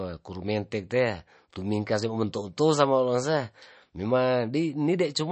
ehh kurumentek teah tumingas emoento uto samaorangsea memang nide cuma